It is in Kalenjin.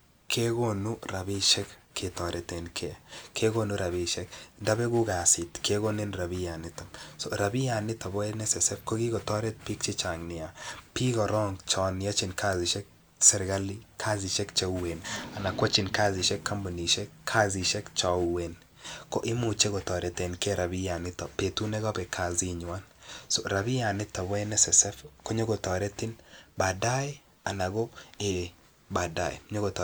kegonu rabisiek ketoreten ge kegonu rabisiek ndo begu kasit kegonu rabisiek kekonin rabianito bo NSSF ko ki kotoret bik Che Chang Nia bik chon yon yochin kasisyek serkali kasisyek Che uueen anan ko yachin kasisyek kampunisiek kasisyek chon uueen ko imuche kotoreten ge rabianito amun betut ne kobek kasinywan so rabianito bo NSSF konyo kotoretin baadaye